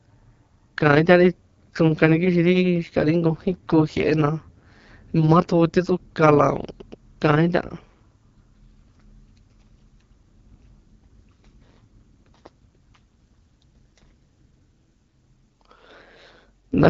kaín tari chronkani kixin ri xi̱ka̱ ri nkojín ko jie̱he na imá ṭjote tsꞌoka, la o̱ kaín taha. Ndá